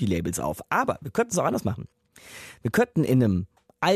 Beauty-Labels auf. Aber wir könnten es auch anders machen. Wir könnten in einem alten,